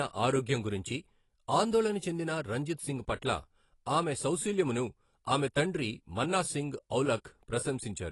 ఆరోగ్యం గురించి ఆందోళన చెందిన రంజిత్ సింగ్ పట్ల ఆమె సౌశీల్యమును ఆమె తండ్రి మన్నా సింగ్ ఔలఖ్ ప్రశంసించారు.